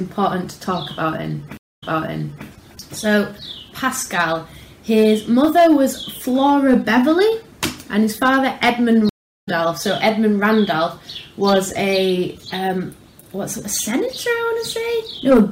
important to talk about him. So, Paschal, his mother was Flora Beverly, and his father Edmund Randolph. So Edmund Randolph was a, um, what's it, a senator I want to say? No, a